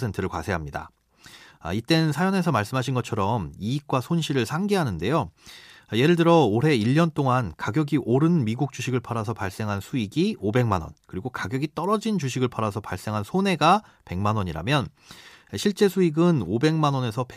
과세합니다. 아, 이땐 사연에서 말씀하신 것처럼 이익과 손실을 상기하는데요. 예를 들어 올해 1년 동안 가격이 오른 미국 주식을 팔아서 발생한 수익이 500만 원, 그리고 가격이 떨어진 주식을 팔아서 발생한 손해가 100만 원이라면 실제 수익은 500만 원에서